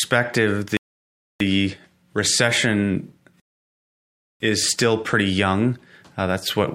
perspective, the recession is still pretty young. Uh, that's what